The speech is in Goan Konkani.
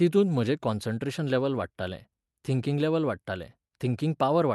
तितूंत म्हाजें कॉंसन्ट्रेशन लॅव्हल वाडटालें, थिंकिंग लॅव्हल वाडटालें, थिंकिंग पावर